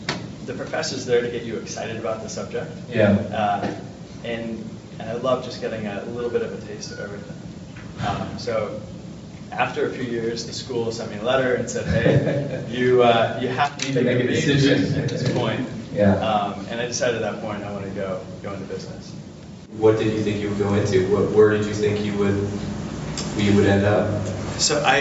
the professor's there to get you excited about the subject. Yeah. Uh, and, and I love just getting a little bit of a taste of everything. Um, so after a few years, the school sent me a letter and said, "Hey, you uh, you have to, to make, a decision at this point." Yeah. Um, and I decided at that point I want to go go into business. What did you think you would go into? What where did you think you would you would end up? So I